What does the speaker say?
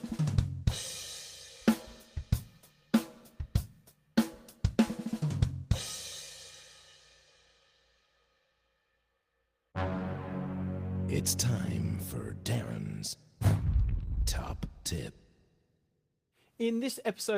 for Darren's Top Tip. In this episode